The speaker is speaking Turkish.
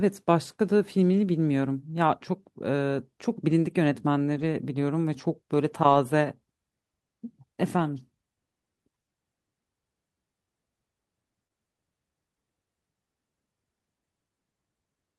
evet başka da filmini bilmiyorum. Ya çok e, çok bilindik yönetmenleri biliyorum ve çok böyle taze efendim.